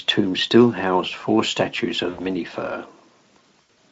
tomb still housed four statues of Minnefer.